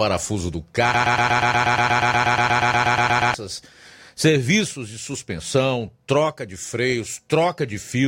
parafuso do cárter, peças, serviços de suspensão, troca de freios, troca de